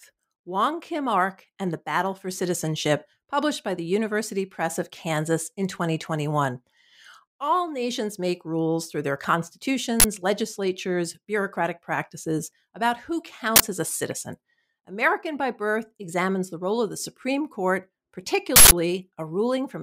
Wong Kim Ark and the Battle for Citizenship, published by the University Press of Kansas in 2021 all nations make rules through their constitutions, legislatures, bureaucratic practices about who counts as a citizen. American by Birth examines the role of the Supreme Court, particularly a ruling from